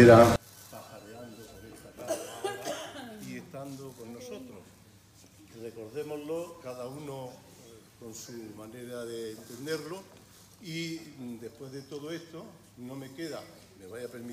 pajareando por esta casa y estando con nosotros. Recordémoslo cada uno con su manera de entenderlo. Y después de todo esto, no me queda, me voy a permitir